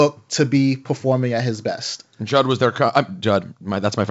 look to be performing at his best. Judd was there. Co- Judd, my, that's my